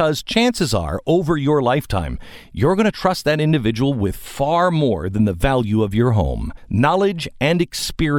because chances are, over your lifetime, you're going to trust that individual with far more than the value of your home. Knowledge and experience